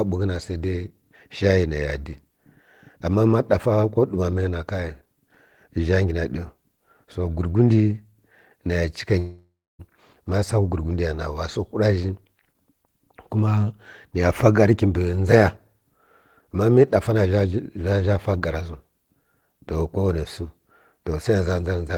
ɓughǝ na shayi ama ma ɗafa ko ɗumamǝ na zhangiu naɗu so gwurgwundi ghǝzǝ nai ya naɗiya kuma niya fa ˈgari kyimbǝ ndzaya ama mi ɗafa na zha fa ˈgarazu nto gwui rǝ wsi to sai nǝza ndzarǝ ndza